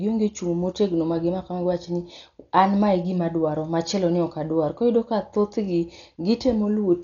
gionge chung' motegno magi giwachni, an ma e gima adwaro, machielo ni ok adwar. Koro iyudo ka thoth gi gitemo luwo